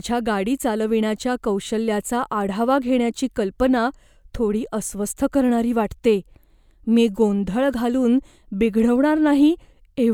माझ्या गाडी चालविण्याच्या कौशल्याचा आढावा घेण्याची कल्पना थोडी अस्वस्थ करणारी वाटते. मी गोंधळ घालून बिघडवणार नाही,